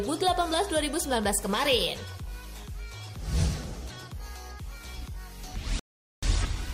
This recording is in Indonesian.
2018-2019 kemarin.